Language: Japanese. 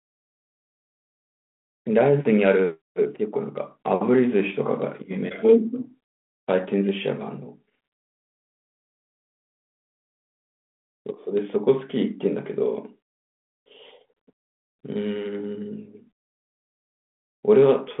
ライズにある結構なんか炙り寿司とかが有名な回転寿司屋があるの。そうそうで、そこ好き行ってんだけど、うーん、俺はそ